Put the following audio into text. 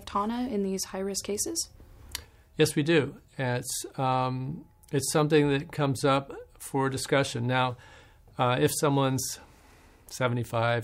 Jevtana in these high risk cases? Yes, we do. It's, um, it's something that comes up for discussion. Now, uh, if someone's 75